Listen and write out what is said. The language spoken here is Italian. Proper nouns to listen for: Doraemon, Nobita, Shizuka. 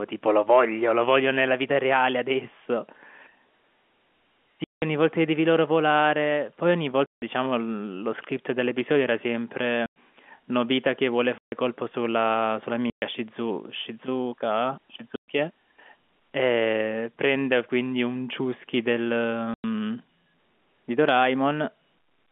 tipo lo voglio, lo voglio nella vita reale adesso. Sì, ogni volta che devi loro volare, poi ogni volta, diciamo, l- lo script dell'episodio era sempre Nobita che vuole fare colpo sulla, sull'amica Shizu, Shizuka, Shizuki, e prende quindi un ciuschi del, um, di Doraemon